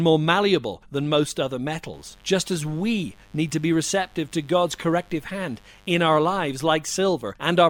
more malleable than most other metals. Just as we need to be receptive to God's corrective hand in our lives like silver and are